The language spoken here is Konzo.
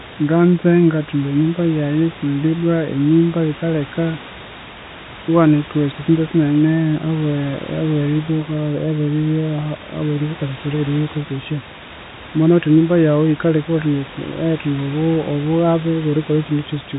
Nganza ingathunga enyumba yaye, kundi bwa enyumba yikalheka iwaghana thuha esyosente sinene habweribya wukasasura aheribya wukakesya, wamabya iwunawithe enyumba yawu, ikalheka iwathunga obuwabye obwerikolha ekyosikyosi